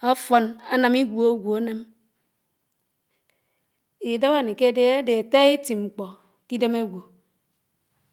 áfón ánám ígwò ágwò ánám ídáb ánéké ádé átiáá étí mkpó k’idém ágwò